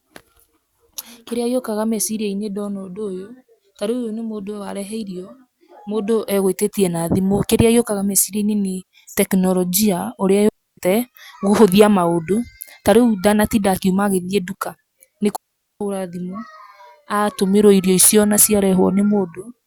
Kĩrĩa gĩũkaga meciria-inĩ ndona ũndũ ũyũ, ta rĩu ũyũ nĩ mũndũ warehe irio mũndũ egũĩtĩtie na thimũ. Kĩrĩa gĩũkaga meciria-inĩ nĩ teknologia, ũrĩa yũkĩte gũhũthia maũndũ. Ta rĩu ndanatinda akiuma agĩthiĩ nduka, nĩ ahũra thimũ, atũmĩrwo irio icio na ciarehwo nĩ mũndũ